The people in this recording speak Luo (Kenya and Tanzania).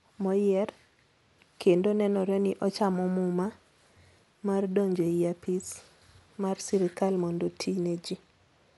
moyier kendo nenore ni ochamo muma mar donjo ei apis mar sirikal mondo oti ne ji.